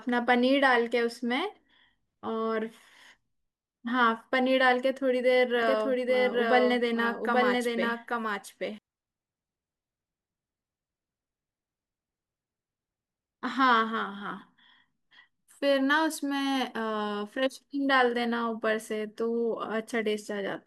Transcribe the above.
अपना पनीर डाल के उसमें और हाँ पनीर डाल के थोड़ी देर अ, अ, उबलने देना कम आंच पे हाँ हाँ हाँ फिर ना उसमें फ्रेश क्रीम डाल देना ऊपर से तो वो अच्छा टेस्ट आ जाता